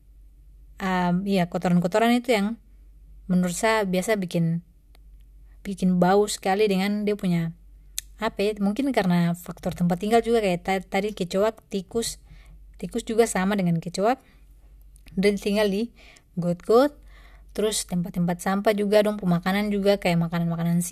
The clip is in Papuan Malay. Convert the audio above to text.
ya kotoran-kotoran itu yang menurut sa biasa bikin- bikin bau skali dengan dia punya, apa e, mungkin karena faktor tempat tinggal juga. Kaya tadi-tadi kecoak, tikus, tikus juga sama dengan kecoak, dong tinggal di got-got trus tempat-tempat sampa juga. Dong pu makanan juga kaya makanan-makanan